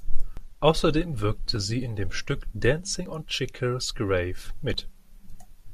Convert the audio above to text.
Außerdem wirkte sie in dem Stück "Dancing On Checkers’ Grave" mit.